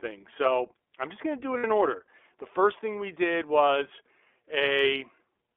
thing. So I'm just going to do it in order. The first thing we did was a